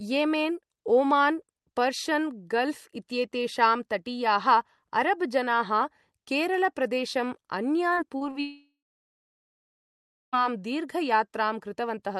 येमेन् Oman Persian Gulf इत्येतेषां तटीयाः Arab जनाः केरल प्रदेशम् अन्यान् पूर्वीय प्रथमां दीर्घ यात्रां कृतवन्तः